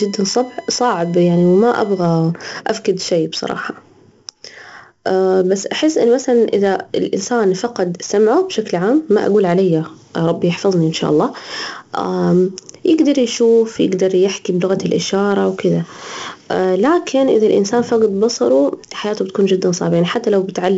جداً صعب يعني وما أبغى أفقد شيء بصراحة، بس أحس إنه مثلاً إذا الإنسان فقد سمعه بشكل عام، ما أجول علي ربي يحفظني إن شاء الله، يجدر يشوف ويجدر يتواصل بلغة الإشارة وكده، لكن إذا الإنسان فجد بصره، حياته بتكون جداً صعبة، يعني حتى لو